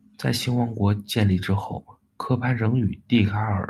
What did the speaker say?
在新王国建立之后，科潘仍与蒂卡尔